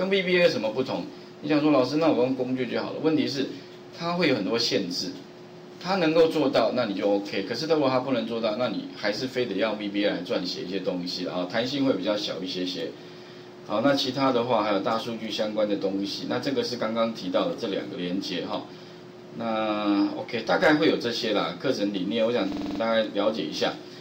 跟 VBA 什么不同？你想说老师，那我用工具就好了。问题是它会有很多限制。他能够做到，那你就 OK。可是，如果他不能做到，那你还是非得要 VBA 来撰写一些东西啊，弹性会比较小一些些。好，那其他的话还有大数据相关的东西，那这个是刚刚提到的这两个连接哈。那 OK，大概会有这些啦，课程理念，我想大概了解一下。